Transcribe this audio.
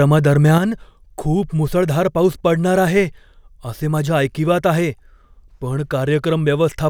कार्यक्रमादरम्यान खूप मुसळधार पाऊस पडणार आहे असे माझ्या ऐकिवात आहे, पण कार्यक्रम व्यवस्थापक